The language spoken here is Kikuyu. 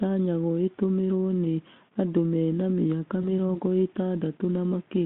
itanyagwo ĩtũmirwo nĩ andũ mena mĩaka mĩrongo ĩtandatũ na makĩria.